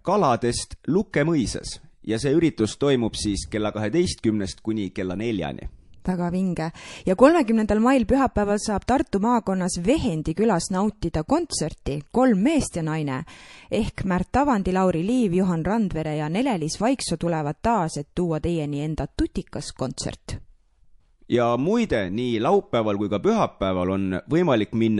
kaladest Luke mõisas ja see üritus toimub siis kella kaheteistkümnest kuni kella neljani väga vinge. ja kolmekümnendal mail pühapäeval saab Tartu maakonnas Vehendi külas nautida kontserti Kolm meest ja naine ehk Märt Avandi, Lauri Liiv, Juhan Randvere ja Nele-Liis Vaiksoo tulevad taas, et tuua teieni enda tutikas kontsert ja muide, nii laupäeval kui ka pühapäeval on võimalik minna